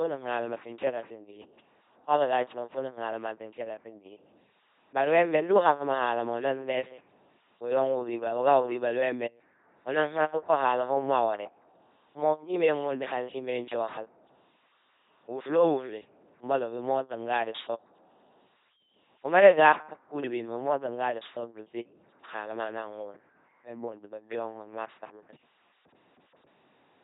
fwunin Haala ma finje gaŧi ngi hi, holi gaaji ma fwunin Haala fge je gaŧi ngi hi. Bari wembe ndu uhaŧi mo Haala ma unan meese, uyooŋi uriibal, uga uriibali wembe. Unan haŧi go Haala hommu awoda, mo hí ma nwundi hal, hi ma njoo hal. Wúfloo wúfle, mboli wi ma tingaade bso, wu mada ga a bgúudi biindi ma, wi maa ttin gaadi bso blúŧi Haala man wi wunde, wembe undúba byooŋ ma mma bsaabuti wi.